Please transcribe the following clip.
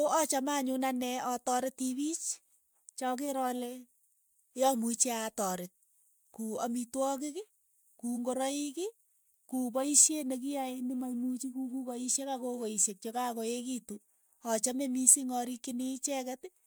achame anyun anee atoretii piich chakeere ale yamuuchi atoreet kuu amitwogiik, ku ingoroik, ku poishee ne kiayae ne maimuuchi ku kukuukaisheek ak kokoisheek che kakokeekitu, achame misiing arikiichinii icheeket,